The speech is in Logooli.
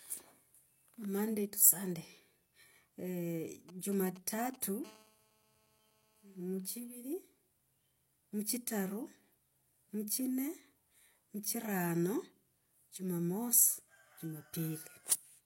Monday tu sunday, jumatatu, muchivili, muchitaru, muchinne, muchirano, jumamosi, jumapili.